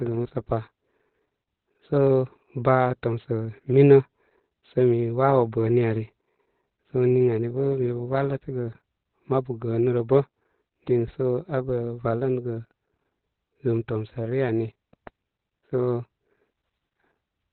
musəpa so baa tomsə minə somi wawo bəni ari sə niŋ ani bə, mi bə valətəgə mabu gəənu rə bə niŋsə abə valənəgə zum tomsə ryə ani so.